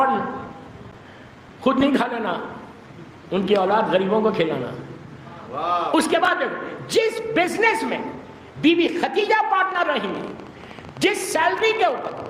fund खुद नहीं खा लेना उनकी औलाद गरीबों को खिलाना उसके बाद जिस बिजनेस में बीबी खतीजा पार्टनर रही जिस सैलरी के ऊपर